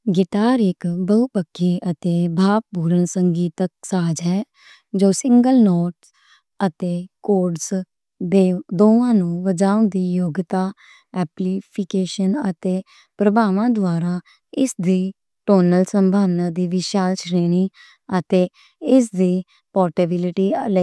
گِتار اک بَہُپَکھی اتے سَنگیتک ساز ہے، جو سِنگل نوٹ اتے کورڈز دے نال وج سکدا ہے۔ دُونوں وجاؤݨ دِی یوگتا، ایمپلیفیکیشن دُوارا اِس دِی ٹونل سَنبھاونا دِی وِشال شرینی، اتے اِس دِی پورٹیبِلِٹی